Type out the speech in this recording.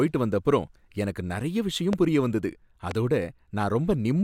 போயிட்டுவந்தப்பறம் எனக்கு நறைய விஷயம் புரியவந்தது அதோட நான் ரொம்ப